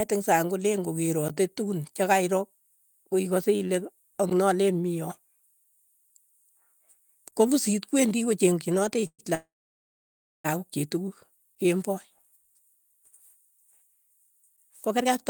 eng' sang koleen kokerati tukun che kairo ko ikase ile ang'na leen mi yo, ko pusiit kwendi kochengchinotei lakook chiik tukuk kemboi, ko keerkei ak